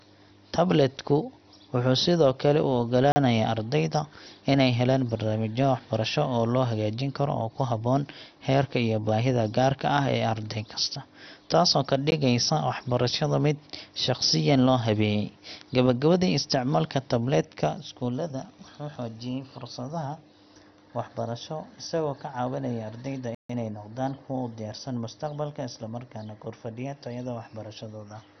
Tablet ku wuxuu sidoo kale u oggolaanayaa ardayda inay helaan barnaamijyo waxbarasho oo la hagaajin karo oo ku habboon heerka iyo baahida gaarka ah ee arday kasta, taasoo ka dhigaysa waxbarashada mid shaqsiyan loo habeeyay. Gabagabadii, isticmaalka tablet ka iskuulada wuxuu xoojiyay fursadaha waxbarasho, isagoo ka caawinaya ardayda inay noqdaan kuwo u diyaarsan mustaqbalka, isla markaana kordhiya tayada waxbarashadooda.